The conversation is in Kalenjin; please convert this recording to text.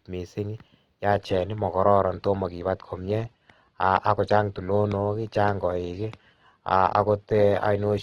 misink, yachen mokororon tomokibat komie aa ak kochang tulonok ak kochang koik ii aa akot oinoshek